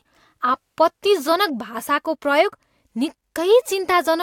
आपत्तिजनक भाषाको प्रयोग निकै चिन्ताजनक